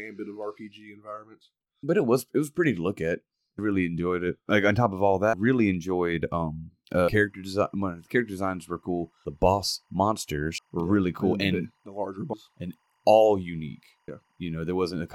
gambit of RPG environments. But it was it was pretty to look at. really enjoyed it. Like on top of all that, really enjoyed um uh character design. Well, the character designs were cool. The boss monsters were yeah. really cool, and, and the larger bosses and all unique. Yeah, you know there wasn't a